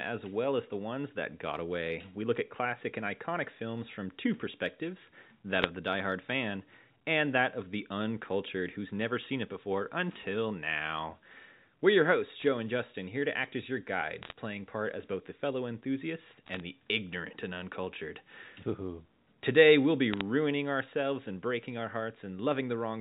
as well as the ones that got away. We look at classic and iconic films from two perspectives that of the diehard fan, and that of the uncultured who's never seen it before until now. We're your hosts, Joe and Justin, here to act as your guides, playing part as both the fellow enthusiast and the ignorant and uncultured. Ooh. Today, we'll be ruining ourselves and breaking our hearts and loving the wrong